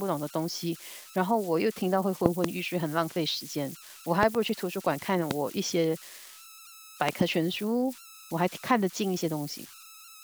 不懂的东西，然后我又听到会昏昏欲睡，很浪费时间。我还不如去图书馆看我一些百科全书，我还看得进一些东西。